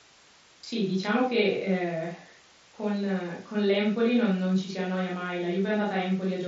Sì, diciamo che eh, con, con, l'Empoli non, non, ci si annoia mai. La Juve è andata a Empoli a